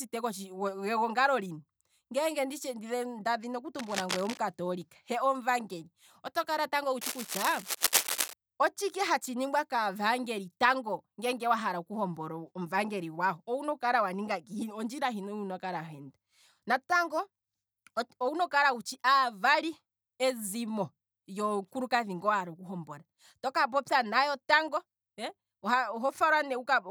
gwegongalo lini, ngeenge nditye nda dhina oku tumbula ngweye omukatoolika he omuvaangeli, oto kala tango wutshi kutya otshike hatshi ningwa kaavangeli tango ngele waala oku hombola omuvaangeli gwawo, owuna okukala wa ninga ngiini, ondjila hini wuna oku kala weenda, natango owuna oku kala wutshi aavali, ezimo lyomukulukadhi ngoka waala oku hombola, toka popya nayo tango, oho falwa ne, ohohi